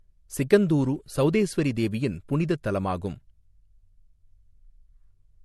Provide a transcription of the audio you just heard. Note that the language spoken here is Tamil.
சிகந்தூரு சௌதேஸ்வரி தேவியின் புனிதத் தலமாகும்.